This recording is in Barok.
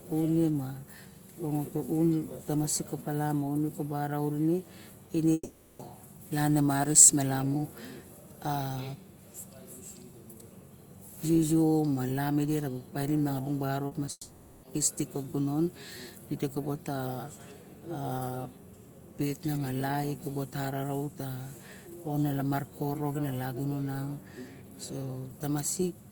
une ma rong a tuk un ma tamasik ma yone tabu araut ine ne lana maris melamu a isuo bang malamu ian maidi bung barok di kis dik ka gunon madi kobodi xa pet miang a la kibi ka araut a mono na mari kor na lagunon so tamasik